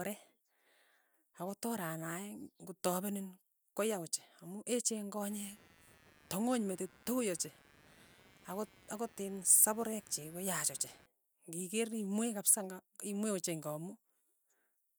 toree, ako toranae ng'otapenin koya ochei, amu echen konyek, tong'ony metit, tuy ochei, akot akot in sapurek chik koyaach ochei, ng'ikeer imwee kapsa ng'a imwee ochei ng'amu,